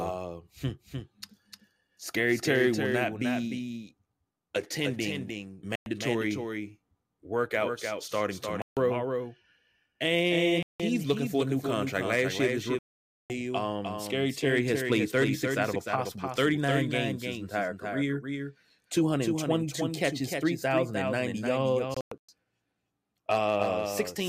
Uh, hmm. Scary Terry will not be attending mandatory workouts starting tomorrow. And he's looking for a new contract. Last year of his rookie deal, um, Scary Terry has played 36 out of a possible 39 games his entire career, 222 catches, 3,090 yards, uh, 16